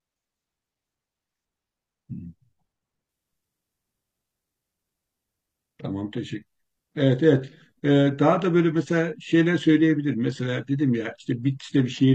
Tamam teşekkür Evet, evet. Ee, daha da böyle mesela şeyler söyleyebilirim. Mesela dedim ya işte Bitlis'te bir şehir